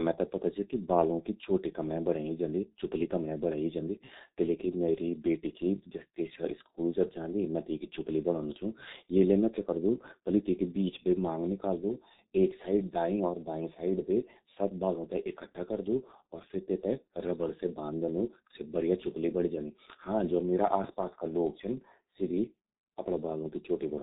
पता चि कि बालूं कि चोटि कमण्ये बणयी जंदि, चुफलि कमण्ये बणयीं जंदि। किले कि म्येरि बेटी चि, स्या स्कूल जब जांदि मैं तींकि चुफली बणौंदू छूं। ये ले मैं क्या करदू, पलि तींकि बीच बे मांग निकालदू। एक साइड दाईं और बांई साइड बे सब बालों ते इकट्टा करदू अर फिर तेते रबड़ से बांध द्योंदू। स्या बढ़िया चुफलि बणि जंदि। हां, ज्वो म्येरा आसपास का लोग छिन, सि भी अपणि बालों कि चोटि